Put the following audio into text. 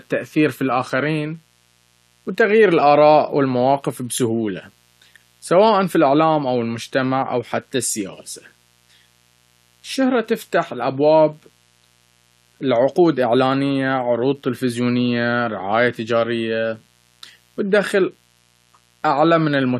التأثير في الآخرين وتغيير الآراء والمواقف بسهولة، سواء في الإعلام أو المجتمع أو حتى السياسة. الشهرة تفتح الأبواب لعقود إعلانية، عروض تلفزيونية، رعاية تجارية، ودخل أعلى من